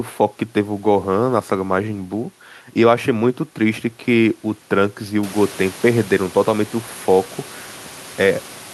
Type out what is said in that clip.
foco que teve o Gohan na saga Majin Buu. E eu achei muito triste que o Trunks e o Goten perderam totalmente o foco. É,